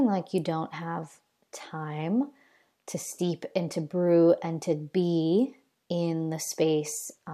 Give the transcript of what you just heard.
like you don't have time, to steep and to brew and to be in the space.